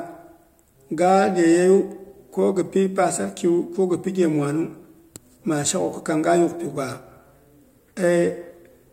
ga lye yeiyu, ko gipi pasarki ko gi pi ghe mwanu maa sheko ko kang ga yuk pigwa eh